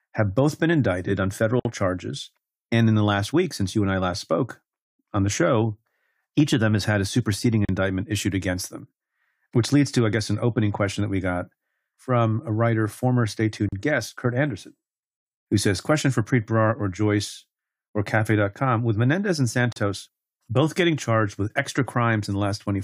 have both been indicted on federal charges. And in the last week, since you and I last spoke on the show, each of them has had a superseding indictment issued against them, which leads to, I guess, an opening question that we got from a writer, former Stay Tuned guest, Kurt Andersen, who says, Question for Preet Bharara or Joyce or cafe.com, with Menendez and Santos both getting charged with extra crimes in the last 24